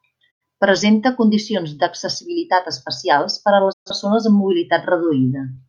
Presenta condicions d'accessibilitat especials per a les persones amb mobilitat reduïda.